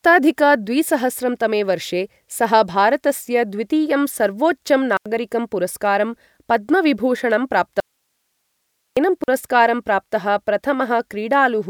सप्ताधिक द्विसहस्रं तमे वर्षे सः भारतस्य द्वितीयं सर्वोच्चं नागरिकं पुरस्कारं, पद्मविभूषणं प्राप्तवान् एनं पुरस्कारं प्राप्तः प्रथमः क्रीडालुः